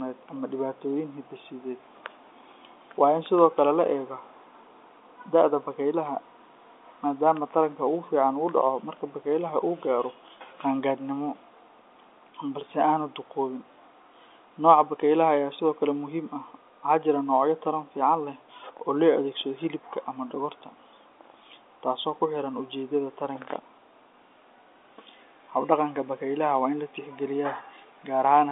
ama dhibaatooyin hidde-sideed. Waa in sidoo kale la eega da'da bakaylaha, maadaama taranka ugu fiican uu dhaco marka bakaylaha uu gaaro qaangaadhnimo, balse aanu duqoobin. Nooca bakaylaha ayaa sidoo kale muhiim ah; waxaa jira noocyo taran fiican leh oo loo adeegsado hilibka ama dhogorta, taas oo ku xidhan ujeeddada taranka. Hab-dhaqanka bakaylaha waa in la tixgeliyaa, gaar ahaan